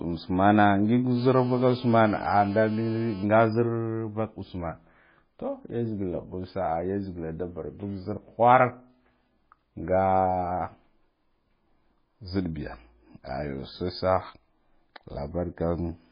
usmana ngig nzara voka usmana ngabe nga nzar vaka usman, toh yazegala bu sa'a yazegala da barbag nzar khur nga nzidd biya ayu ai sakhle labarikam.